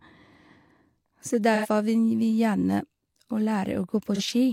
Så derfor vil vi gjerne å lære å gå på ski.